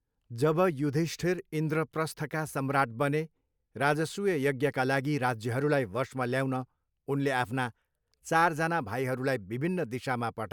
जब युधिष्ठिर इन्द्रप्रस्थका सम्राट बने राजसूय यज्ञका लागि राज्यहरूलाई वशमा ल्याउन उनले आफ्ना चारजना भाइहरूलाई विभिन्न दिशामा